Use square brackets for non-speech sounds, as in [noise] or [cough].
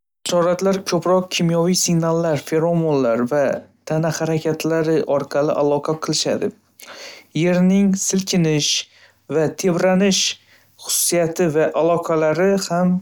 [unintelligible] ko‘proq kimyoviy signallar feromonlar va tana harakatlari orqali aloqa qilishadi. Yerning silkinishi va tebranish xususiyati va aloqalari ham